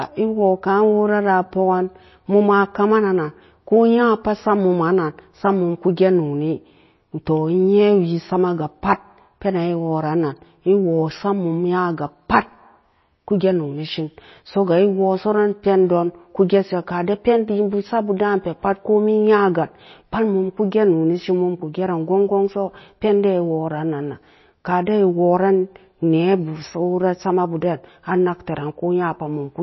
A-iwo kann wora-rapogan mum akumanan nan ko nyapa. samuman-na-nan samumku senoni to nyewii samaga pat penan eworan nan ewo samun nyagapat kuge nonishin soga ewosoran pendonkugesan kade penlien bu sabu-da'unpe pat komin nyaga pat mum kuge nonishin mumku geran gong gongpo penden eworan nan kaden eworan nee busa sauran sama bu den'anak teran ko nyapa mumku